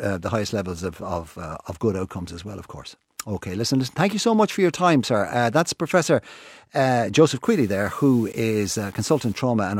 uh, the highest levels of, of, uh, of good outcomes as well, of course. Okay, listen, listen, thank you so much for your time, sir. Uh, that's Professor uh, Joseph Queally there, who is a consultant trauma and